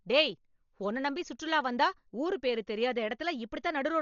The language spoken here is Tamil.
டேய் ! உன்ன நம்பி சுற்றுலா வந்தா, ஊரு பேரு தெரியாத இடத்துல இப்படி தான் நடுரோட்டில்